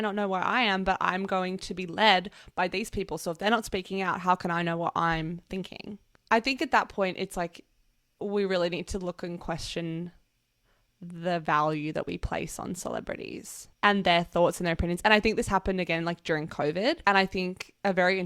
not know where I am, but I'm going to be led by these people. So if they're not speaking out, how can I know what I'm thinking? I think at that point, it's like we really need to look and question the value that we place on celebrities and their thoughts and their opinions. And I think this happened again, like during COVID. And I think a very